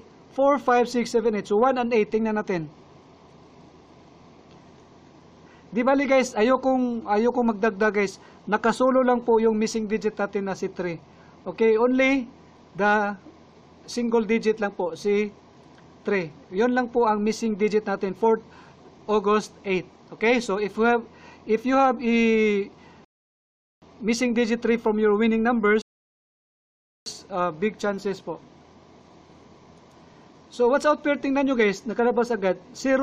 3, 4, 5, 6, 7, 8. So 1 and 8. Tingnan natin. Di bali guys, ayokong, ayokong magdagdag guys. Nakasolo lang po yung missing digit natin na si 3. Okay, only the single digit lang po, si 3. Yun lang po ang missing digit natin, 4 August 8. Okay, so if you have, if you have a missing digit 3 from your winning numbers, uh, big chances po. So what's out pair, tingnan nyo guys, nakalabas agad